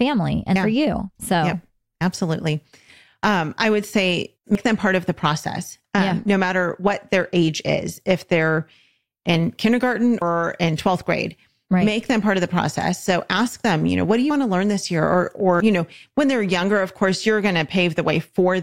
family and yeah. for you. So, absolutely. Um, I would say make them part of the process, um, no matter what their age is. If they're in kindergarten or in 12th grade, Right. make them part of the process so ask them you know what do you want to learn this year or or you know when they're younger of course you're going to pave the way for